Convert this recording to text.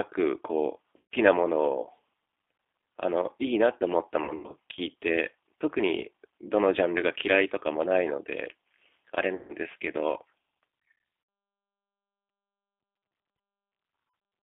く、こう、きなものを、あの、いいなって思ったものを聞いて、特にどのジャンルが嫌いとかもないので、あれですけど、